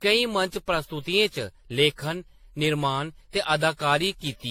केईं मंच प्रस्तुतियें च लेखन, निर्माण ते अदाकारी कीती